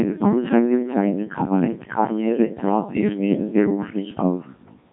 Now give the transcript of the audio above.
den Anfängen seiner Kabarett-Karriere trat er nebenberuflich auf.